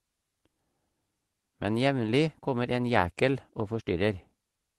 Men jevnlig kommer en jækel og forstyrrer.